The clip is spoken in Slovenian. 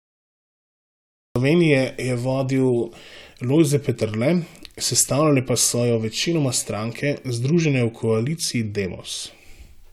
Slovenije je vodil Lojze Peterle, sestavljale pa so jo večinoma stranke, združene v koaliciji Demos.